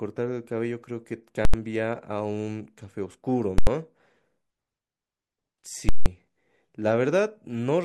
cortar el cabello creo que cambia a un café oscuro, ¿no? Sí, la verdad no